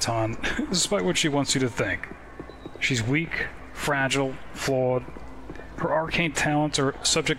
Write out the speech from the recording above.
despite what she wants you to think. She's weak, fragile, flawed. Her arcane talents are subject